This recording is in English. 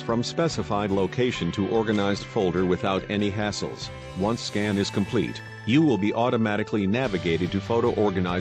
from specified location to organized folder without any hassles. Once scan is complete, you will be automatically navigated to Photo Organizer